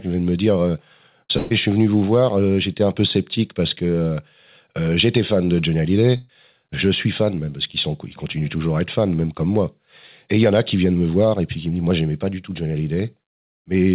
ils viennent me dire vous savez, je suis venu vous voir, euh, j'étais un peu sceptique parce que euh, euh, j'étais fan de Johnny Hallyday. Je suis fan même, parce qu'ils sont, ils continuent toujours à être fans, même comme moi. Et il y en a qui viennent me voir et puis qui me disent, moi, j'aimais pas du tout Johnny Hallyday, mais